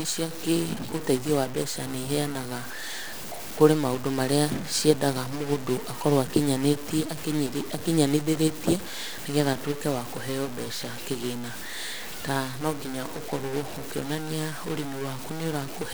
cia kĩũtheithio wa mbeca nĩiheanaga, kũrĩ maũndũ marĩa ciendaga mũndũ akorwo akinyanĩtie akinyanithĩrĩtie nĩgetha atuĩke wakũheo mbeca kĩgĩna. Ta, no nginya ũkorwo ũkĩonania ũrĩmi waku nĩũrakũhe